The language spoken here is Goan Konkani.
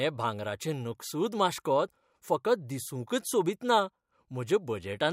भांगराचें नकसूद माश्कोत फकत दिसूंकच सोबीत ना, म्हज्या बजेटांतय